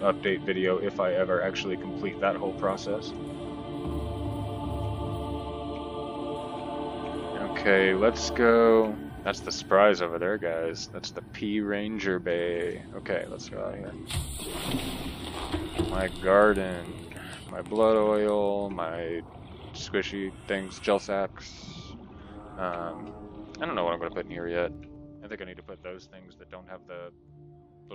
update video if I ever actually complete that whole process. Okay, let's go... That's the surprise over there, guys. That's the Prawn Ranger Bay. Okay, let's go out here. My garden, my blood oil, my squishy things, gel sacks. Um, I don't know what I'm going to put in here yet. I think I need to put those things that don't have the